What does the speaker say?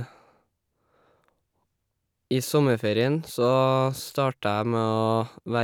I sommerferien så starta jeg med å